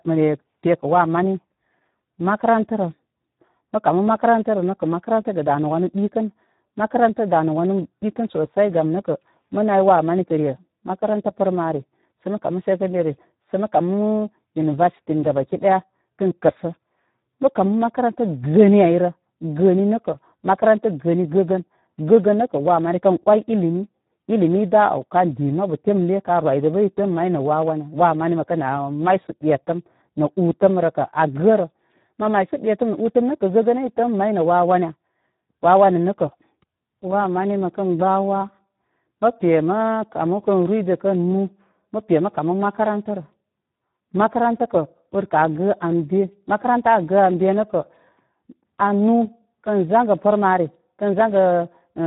pekə wa mani makarantarə. Mə kamu makarantarə zanga nəkə makaranta da nə wanu ɓikən makaranta da nə wanu ɓikən sosai gam nəkə mə nay wa məni kə re makaranta primary sə mə kamu sekandari səmə kamu universtin gabaki ɗaya kən kəsə mə kamu makaranta gəni ayrə. Gəni nəkə makaranta gəni kə gəgən. Gəgən nəkə wa mani kən oy ilimi, ilimi i da awka di mabu temle ka roydəbə i ən may nə wa wanna? Wa mani məkə nə maysu ɓetəm nə utəm rə kə a gərə mə maysu ɓetəm nə utəm bəkə gəgə i tə ən may nə wa wanna? Wa wanna nəkə wa mani makən gbə wa' mə pe mə kamə kən ruydə kən nu matrn pe mə kamu makarantarə. Makaranta kə urkə a gə an be. makaranta an be nəkə an nu kən zangə primary, kən zangə